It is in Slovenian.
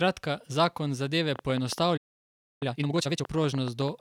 Skratka, zakon zadeve poenostavlja in omogoča večjo prožnost do